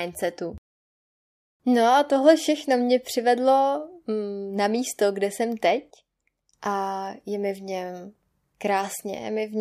mindsetu. No a tohle všechno mě přivedlo mm, na místo, kde jsem teď a je mi v něm krásně, je mi v